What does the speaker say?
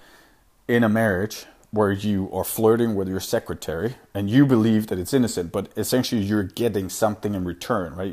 in a marriage where you are flirting with your secretary and you believe that it's innocent but essentially you're getting something in return right